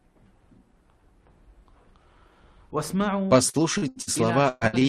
Послушайте слова Али